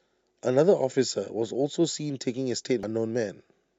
another officer was also seen taking A statement unknown man